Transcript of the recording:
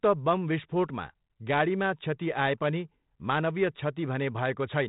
Bomb विष्फोटमा गाडीमा क्षति आए पनि मानवीय क्षति भने भएको छैन।